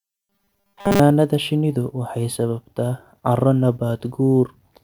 Xannaanada shinnidu waxay sababtaa carro nabaad guur.